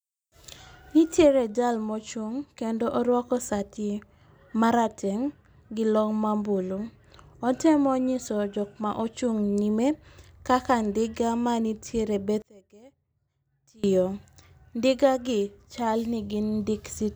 Nitiere jal mochung' kendo orwako sati marateng' gi long' ma mbulu. Otemo nyiso jok ma ochung' nyime kaka ndiga manitiere bethege tiyo. Ndigagi chal ni gin ndik